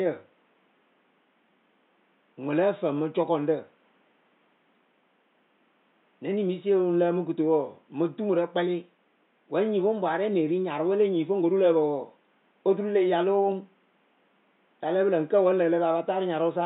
ŋwɨ lǝ́ǝ fǝŋ mɨ jɔkɔŋɖǝ. Ne nimisie wǝ ŋ lǝǝmɨ kɨto wɔɔ mɨŋ dumurǝ kpɛlɩ wǝ nyipʊŋpwarɛ ŋ nee ri nyarʊwe le nyiŋr lokoru lǝ́ǝ pǝ wɔɔ oturu le yi ya lóo woŋ. la lǝ́ǝ pɨlǝ ŋ kǝ wǝ lǝ ǝlǝpǝ apata rɨ nyarʊsa?